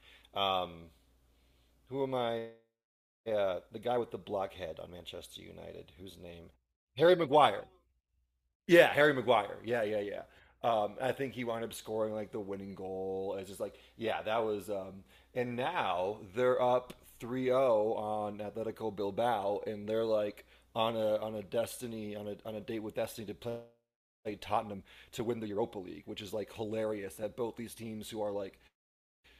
Um, who am I? Uh, the guy with the blockhead on Manchester United, whose name Harry Maguire. Yeah, Harry Maguire. Yeah, yeah, yeah. Um, I think he wound up scoring like the winning goal. It's just like, yeah, that was. Um, and now they're up three zero on Atletico Bilbao, and they're like on a on a destiny on a on a date with destiny to play, play Tottenham to win the Europa League, which is like hilarious that both these teams who are like